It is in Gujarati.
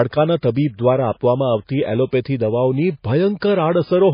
હાડકાના તબીબ દ્વારા આપવામાં આવતી એલોપેથી દવાઓની ભયંકર આડઅસરો